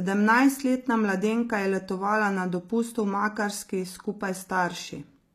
Sedemnajstletna mladenka je letovala na dopustu v Makarski skupaj s starši.